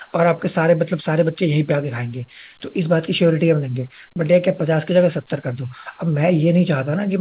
और आपके सारे मतलब सारे बच्चे यहीं पे आके खाएंगे तो इस बात की श्योरिटी हम लेंगे बट ये क्या पचास की जगह सत्तर कर दो अब मैं ये नहीं चाहता ना कि